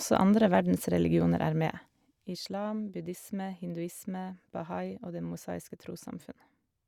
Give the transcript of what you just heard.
også andre verdensreligioner er med - islam, buddhisme, hinduisme, bahai og det mosaiske trossamfunn.